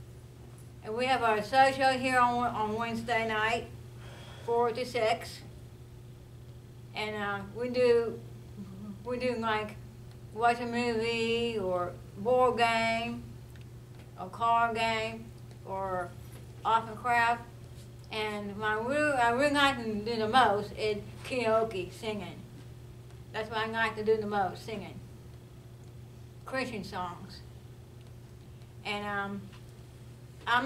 and we have our social here on on Wednesday night, four to six. And uh, we do we do like watch a movie or board game or card game or often craft. And my real I really like to do the most is karaoke singing. That's what I like to do the most, singing. Christian songs. And um, I'm